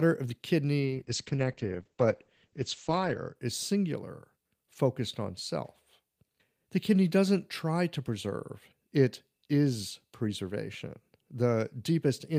of the kidney is connective, but its fire is singular, focused on self the kidney doesn't try to preserve, it is preservation, the deepest